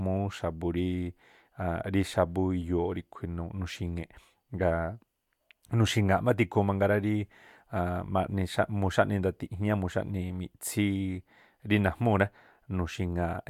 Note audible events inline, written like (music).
najmúú x̱a̱bu̱ rí xábú iyooꞌ ríꞌkhui̱ nixi̱ŋi̱ꞌ, ngaa̱ nuxi̱ŋa̱aꞌ má tikhuun mangaa rí (hesitation) mú xáꞌni ndatiꞌjñá, mú xáꞌni miꞌtsíí rí najmúu̱ rá, nuxi̱ŋaa̱ꞌ